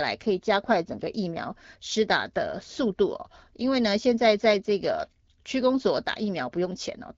来，可以加快整个疫苗施打的速度。哦。因为呢，现在在这个区公所打疫苗不用钱哦，